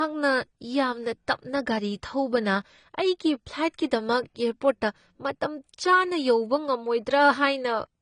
ꯅꯍꯥꯛꯅ ꯌꯥꯝꯅ ꯇꯞꯅ ꯒꯥꯔꯤ ꯊꯧꯕꯅ ꯑꯩꯒꯤ ꯐ꯭ꯂꯥꯏꯠꯀꯤꯗꯃꯛ ꯑꯦꯔꯄꯣꯔꯠꯇ ꯃꯇꯝ ꯆꯥꯅ ꯌꯧꯕ ꯉꯝꯃꯣꯏꯗꯔꯥ ꯍꯥꯏꯅ